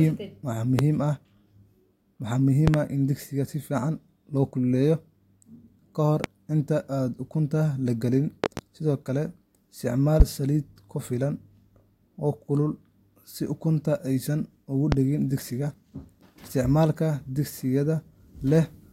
waxaa muhiim ah in digsiga si fiican loo kululeeyo ka hor inta aan ukunta la gelin. Sidoo kale, isticmaal saliid ku filan oo kulul si ukunta aysan uga dhegin digsiga. Isticmaalka digsiyada leh